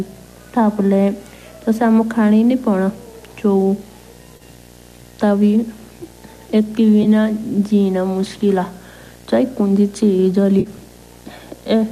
टपले तो से हमोक खानेई नी पडने चौ। एतके बिना जिवनो मुस्की मान।